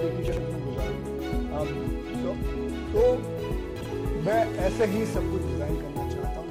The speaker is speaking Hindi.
टी शर्ट में गुजारूँ तो, um, तो मैं ऐसे ही सब कुछ डिज़ाइन करना चाहता हूँ